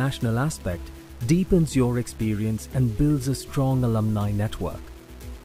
international aspect deepens your experience and builds a strong alumni network